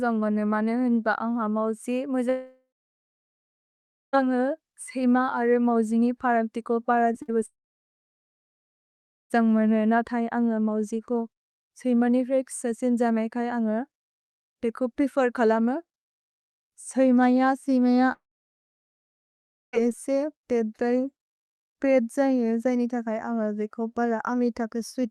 मुजोन्गोनु मनु हुन्प अन्घ मौजि, मुजन्ग्मन् अन्ग् स्वेम अरे मौजिनि परम्तिको पर त्से बुसन मुजोन्ग्मनु नतै अन्ग मौजि को। स्वेम नि फ्रए क्ससिन् जमे कै अन्ग। देकु पिफोर् कल म। स्वेम य स्वेम य गीसे, तेद्दै, प्रए त्से जने जने तकै अन्ग देकु पल अन्गित के